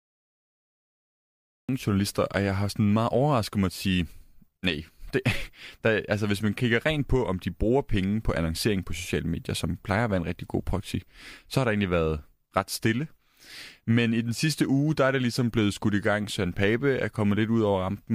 mange journalister, og jeg har sådan meget overrasket mig at sige, nej, det, der, altså hvis man kigger rent på, om de bruger penge på annoncering på sociale medier, som plejer at være en rigtig god proxy, så har der egentlig været ret stille. Men i den sidste uge, der er det ligesom blevet skudt i gang. Søren Pape er kommet lidt ud over rampen,